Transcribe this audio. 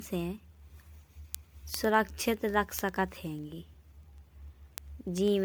से सुरक्षित रख सकत हैंगे। जीमे